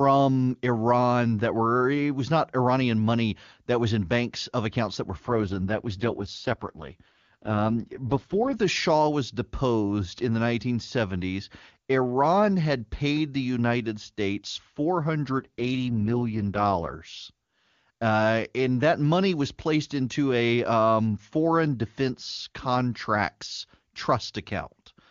from Iran that were, it was not Iranian money that was in banks of accounts that were frozen, that was dealt with separately. Um, before the Shah was deposed in the 1970s, Iran had paid the United States $480 million. Uh, and that money was placed into a um, foreign defense contracts trust account.